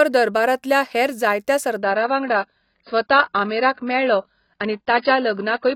दरबारांतल्या हेर जायत्या सरदारांवांगडा स्वता आमेराक मेळ्ळो आनी ताच्या लग्नाकय